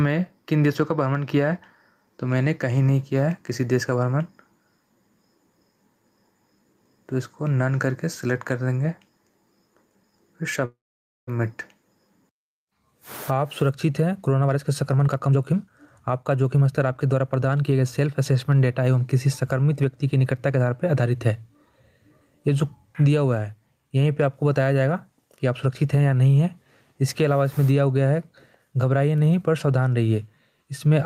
में किन देशों का भ्रमण किया है तो मैंने कहीं नहीं किया है किसी देश का भ्रमण तो इसको नन करके सेलेक्ट कर देंगे फिर सबमिट आप सुरक्षित हैं कोरोना वायरस के संक्रमण का कम जोखिम आपका जोखिम स्तर आपके द्वारा प्रदान किए गए सेल्फ असेसमेंट डेटा एवं किसी संक्रमित व्यक्ति की निकटता के आधार पर आधारित है ये जो दिया हुआ है यहीं पे आपको बताया जाएगा कि आप सुरक्षित हैं या नहीं है इसके अलावा इसमें दिया गया है घबराइए नहीं पर सावधान रहिए इसमें